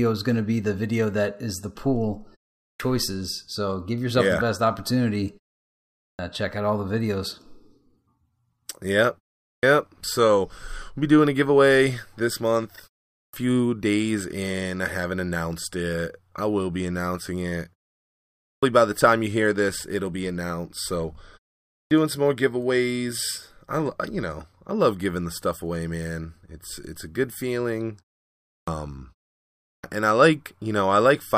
is going to be the video that is the pool choices. So give yourself yeah. the best opportunity uh, check out all the videos. Yep. Yep. So we'll be doing a giveaway this month. few days in. I haven't announced it. I will be announcing it. Probably by the time you hear this, it'll be announced. So doing some more giveaways. I you know I love giving the stuff away, man. It's it's a good feeling, um, and I like you know I like